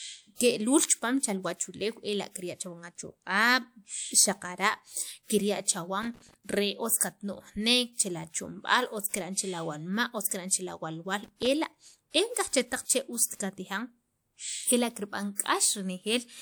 ke'luul chipaam li wachuleew ela kirya' chawan achoq'ab' xaqara' kirya' chawan re otz katno'jnek che la chomb'aal otz kirba'n che awanma', otz kirb'an che awalwaal ela' e k'aj chetaq che ust katijan ela' kirb'an k'ax renejeel